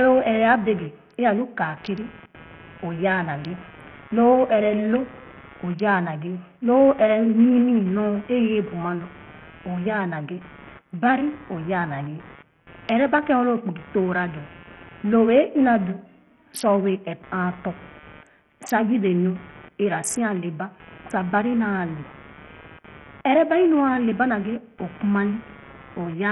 ɛrɛ o ɛrɛ abeke e alu kaakiri o yaa naghe lo o ɛrɛ lō oyaa naghe o ɛrɛ mii mii ɔɔn e’ ye buma nu o yaa naghe bari o yaa naghe ɛrɛ ba ken o kpugi toora doo lo wɛɛ ina du sa o wɛɛ ɛp aa tɔ̄ sa yebe nu era si ale ba sa bari naale ɛrɛ ba inu aa leba naghe o kuma ni o yaa